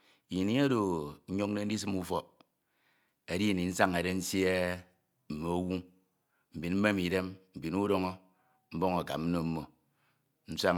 ini oro nyoñde ndisnn ufọk edi wu nsanade nsie mmo wu mbin mmemide mbin udọñọ mbọñ akam nno mmo nsaña